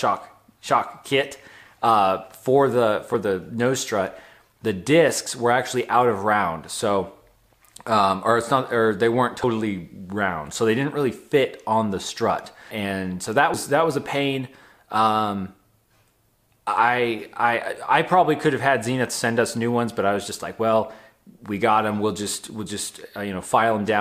shock shock kit uh, for the for the nose strut. The discs were actually out of round, so um, or it's not, or they weren't totally round, so they didn't really fit on the strut, and so that was that was a pain. Um, I I I probably could have had Zenith send us new ones, but I was just like, well, we got them. We'll just we'll just uh, you know file them down